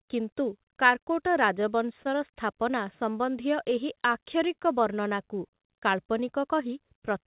କିନ୍ତୁ କାର୍କୋଟ ରାଜବଂଶର ସ୍ଥାପନା ସମ୍ବନ୍ଧୀୟଏହି ଆକ୍ଷରିକ ବର୍ଣ୍ଣନାକୁ, କାଳ୍ପନିକ କହି